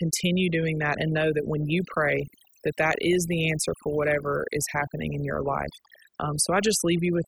continue doing that and know that when you pray that that is the answer for whatever is happening in your life um, so i just leave you with